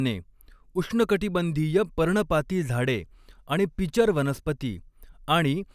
वने, उष्णकटिबंधीय पर्णपाती झाडे आणि पिचर वनस्पती आणि